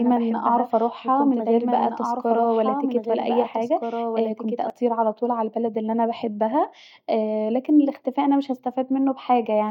انا بحبها وكنت دايما اعرف اروحها من غير بقي تذكره ولا تيكت ولا اي حاجه كنت اطير علي طول علي البلد الي انا بحبها اااا لاكن الاختفاء انا مش هستفاد منه بحاجة يعني